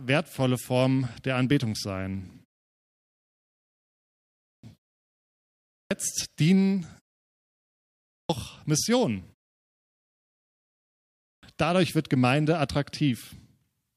wertvolle Form der Anbetung sein. zuletzt, Dienen auch Mission. dadurch wird Gemeinde attraktiv.